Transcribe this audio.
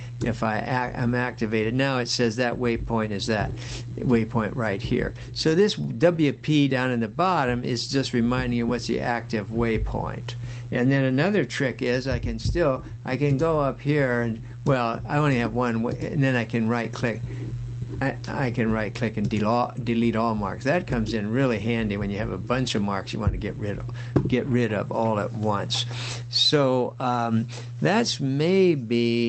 if I act, I'm activated now, it says that waypoint is that waypoint right here. So this WP down in the bottom is just reminding you what's the active waypoint. And then another trick is I can still I can go up here and well I only have one and then I can right click I, I can right click and delete all marks. That comes in really handy when you have a bunch of marks you want to get rid of, get rid of all at once. So um, that's maybe